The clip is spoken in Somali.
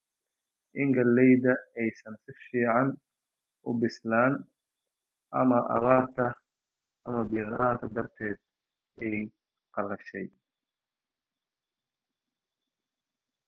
in galeyda aay awar darteed aay qalashe.